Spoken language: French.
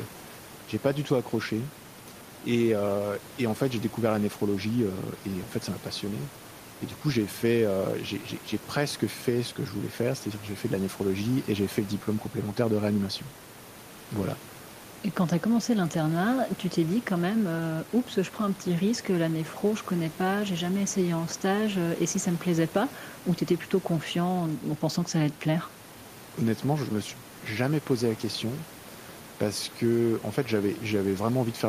J'ai pas du tout accroché. Euh, et, en fait j'ai découvert la néphrologie euh, et en fait ça m'a passionné. Et du coup j'ai fait, j'ai presque fait ce que je voulais faire, c'est-à-dire j'ai fait de la néphrologie et j'ai fait le diplôme complémentaire de réanimation. Voilà. Et quand tu as commencé l'internat, tu t'es dit quand même, euh, oups, je prends un petit risque, la néphro, je connais pas, j'ai jamais essayé en stage, euh, et si ça me plaisait pas, ou t'étais plutôt confiant en, pensant que ça allait te plaire Honnêtement, je me suis jamais posé la question parce que en fait, j'avais j'avais vraiment envie de faire